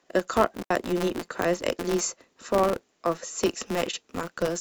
A cord blood unit requires at least four of six matched markers